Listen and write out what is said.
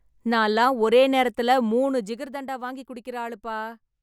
நான்லாம் ஒரே நேரத்துல மூணு ஜிகர்தண்டா வாங்கி வாங்கி குடிக்கிற ஆளுப்பா.